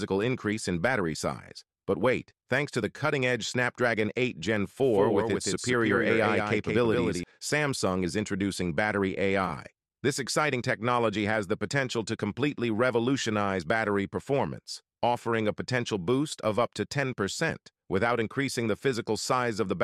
physical increase in battery size. But wait, thanks to the cutting-edge Snapdragon 8 Gen 4 with its superior AI capabilities, Samsung is introducing battery AI. This exciting technology has the potential to completely revolutionize battery performance, offering a potential boost of up to 10% without increasing the physical size of the